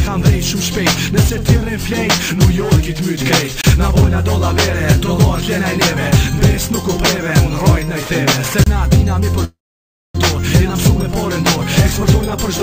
kam vrejt shumë shpejt Nëse t'irin flejt New York i t'myt krejt Na vojna do la vere Do lor t'le naj leve Bes nuk u preve Unë rojt naj theve Se na dina mi përdor Jena msu me porën dor Eksportojna për